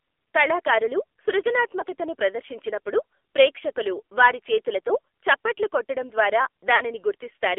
కళాకారులు సృజనాత్మకతను ప్రదర్శించినప్పుడు, ప్రేక్షకులు వారి చేతులతో చప్పట్లు కొట్టడం ద్వారా దానిని గుర్తిస్తారు.